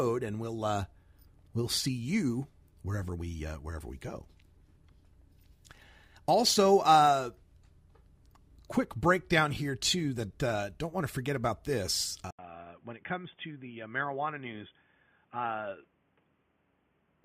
road, and we'll uh, we'll see you wherever we uh, wherever we go. Also, uh, quick breakdown here too that uh, don't want to forget about this. Uh, when it comes to the uh, marijuana news, uh,